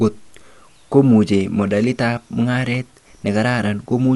Ngot komache modelitab mugaret nekararan, komu